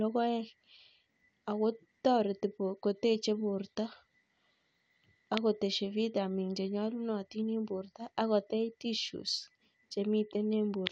kologoek, akotoreti koteche borto akotesyi vitamins chenyolunitin ing' borto akotech tissues chemite ing'borto